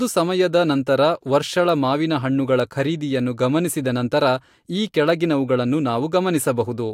ಸಮಯದ ನಂತರ ವರ್ಷಳ ಮಾವಿನ ಹಣ್ಣುಗಳ ಖರೀದಿಯನ್ನು ಗಮನಿಸಿದ ನಂತರ ಈ ಕೆಳಗಿನವುಗಳನ್ನು ನಾವು ಗಮನಿಸಬಹುದು.